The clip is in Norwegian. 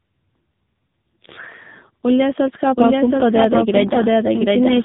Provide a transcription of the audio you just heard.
Oljeselskapa pumpa det dei greidde, men kunne